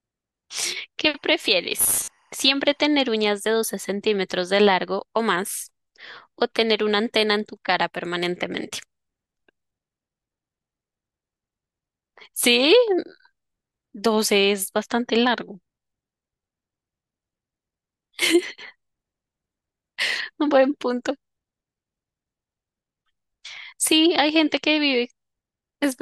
¿Qué prefieres? ¿Siempre tener uñas de 12 centímetros de largo o más? o tener una antena en tu cara permanentemente. Sí, 12 es bastante largo. Un buen punto. Sí, hay gente que vive, es